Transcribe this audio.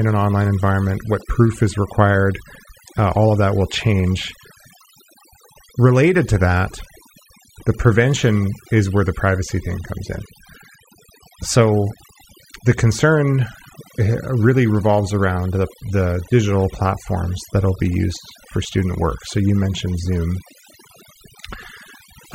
in an online environment, what proof is required, uh, all of that will change. Related to that, the prevention is where the privacy thing comes in. So the concern eh, really revolves around the, the digital platforms that'll be used for student work. So you mentioned Zoom.